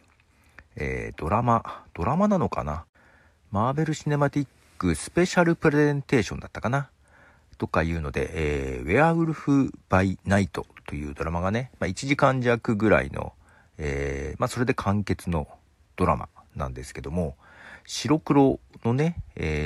えー、ドラマドラマなのかなマーベル・シネマティック・スペシャル・プレゼンテーションだったかなとかいうので、えー、ウェアウルフ・バイ・ナイトというドラマがね、まあ、1時間弱ぐらいの、えー、まあ、それで完結のドラマなんですけども白黒のね、え